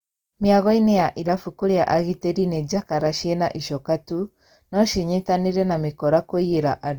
Mĩagoinĩ ya irabu kũrĩa agitĩri nĩ jakara cĩna icoka tu, no cinyitanĩre na mĩkora kũiyĩra andũ.